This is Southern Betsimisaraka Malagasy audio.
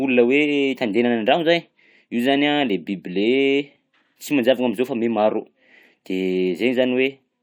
olona hoe tandenana an-dragno zany, io zany a le biby le tsy manjavogna am'zao fa mihamaro de zainy zany hoe